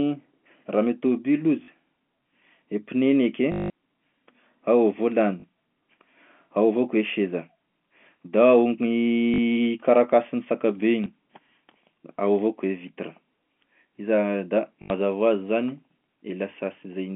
raha ame tômôbily ozy, e pneuny eky e, ao volant-ny, ao avao ko e seza, da ao gny karakasiny zakabe igny ao avao koa e vitra, iza, da mazava hoazy zany e lasansy zay